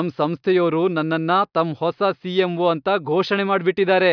ನಮ್ ಸಂಸ್ಥೆಯೋರು ನನ್ನನ್ನ ತಮ್ ಹೊಸ ಸಿ.ಎಂ.ಒ. ಅಂತ ಘೋಷಣೆ ಮಾಡ್ಬಿಟಿದಾರೆ.